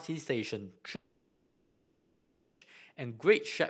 T Station True and Great Shepherd